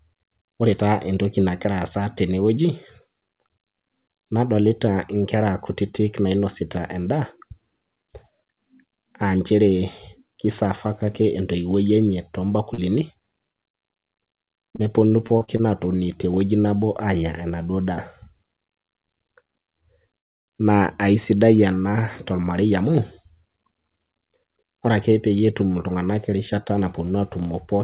Ore taa entoki nagiraasa tenewueji nadolita inkera kutitik nainosita endaa aanchere keisafaka ake entoiwuoi enye toombakulini nepuonu pookin atoni tewueji nabo aanya enaduo daa. Naa aisidai ena tolmarei amu ore ake peyie etum iltung'ana erishata napuonu atumo